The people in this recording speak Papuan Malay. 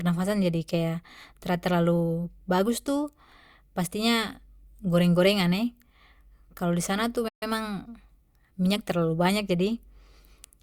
jadi kaya tra terlalu bagus tu pastinya goreng gorengan eh kalo disana tu memang minyak terlalu banyak jadi,